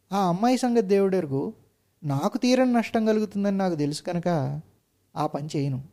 ఆ అమ్మాయి సంగతి దేవుడెరుగు నాకు తీరని నష్టం కలుగుతుందని నాకు తెలుసు కనుక ఆ పని చేయను